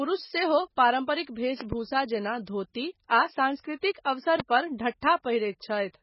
पुरुष सेहो पारम्परिक भेषभूषा जेना धोती आ सांस्कृतिक अवसरपर ढट्ठा पहिरैत छथि।